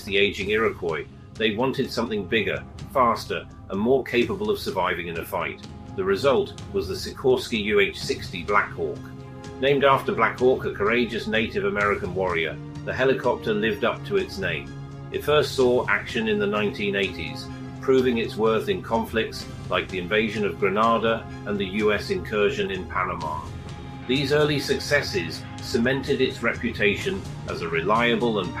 the aging Iroquois. They wanted something bigger, faster, and more capable of surviving in a fight. The result was the Sikorsky UH-60 Black Hawk. Named after Black Hawk, a courageous Native American warrior, the helicopter lived up to its name. It first saw action in the 1980s, proving its worth in conflicts like the invasion of Grenada and the US incursion in Panama. These early successes cemented its reputation as a reliable and